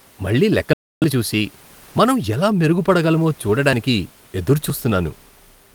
మళ్ళీ లెక్కలు చూసి, మనం ఎలా మెరుగుపడగలమో చూడడానికి ఎదురుచూస్తున్నాను.